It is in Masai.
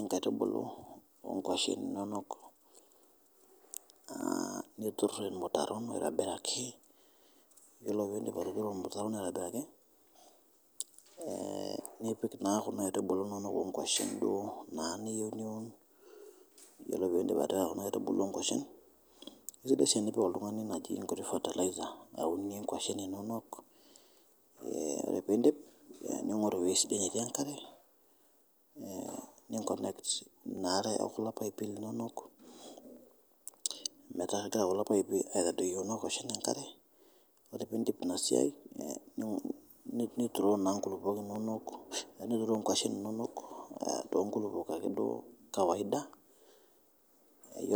inkaitubulu oo ngoshen inonok, niturr lmitaro aitobiraki, ore piindip atuturo lmutaro lino aitobiraki ,nipik naa kuna aitubulu inonok ongoshen duo naa nieuo, iyolo piindip atea kuna aitubulu oo ngoshen ,enare oshi nipik oltungani nkutii fertilizer aunie ngoshen inonok, ore piindip ning'oru weji sidai natii enkare, ninkonekt naatae kulo paipi inonok metaa keyau kulo paipi aitodouyu kuna koshen enkare, ore piindip ina siaai niturroo na nkulupok inonok to nkulupo ake duo kawaida, iyolo